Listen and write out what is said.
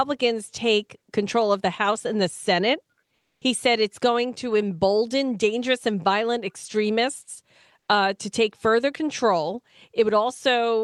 Republicans take control of the House and the Senate, he said it's going to embolden dangerous and violent extremists uh, to take further control. It would also